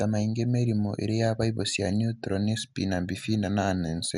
maingĩ mĩrimũ ĩrĩ ya baibũ cia neural nĩ spina bifida na anencephaly.